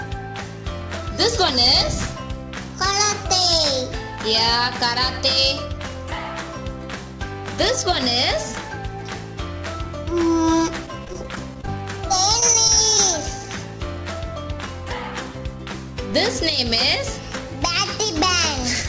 This one is karate. Yeah, karate. This one is mm, tennis. This name is badminton.